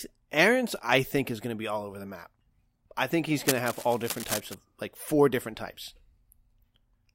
Aaron's I think is going to be all over the map. I think he's going to have all different types of like four different types.